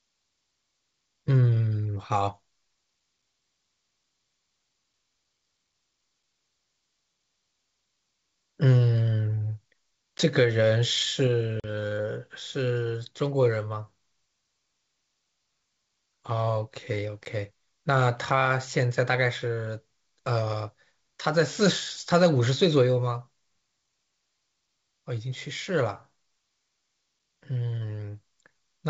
嗯，好，嗯，这个人是是中国人吗？OK OK，那他现在大概是呃，他在四十，他在五十岁左右吗？哦，已经去世了。嗯，